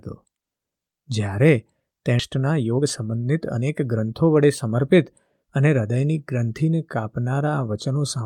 હતો જ્યારે તેણે શ્રેષ્ઠના યોગ સંબંધિત અનેક ગ્રંથો વડે સમર્પિત અને હૃદયની ગ્રંથિને કાપનારા વચનો